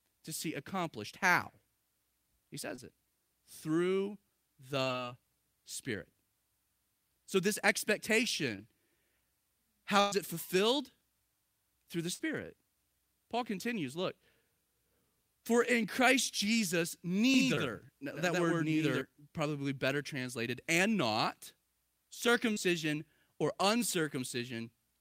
to see accomplished. How? He says it through the Spirit. So, this expectation, how is it fulfilled? Through the Spirit. Paul continues, look, for in Christ Jesus, neither, that word neither, probably better translated, and not, circumcision or uncircumcision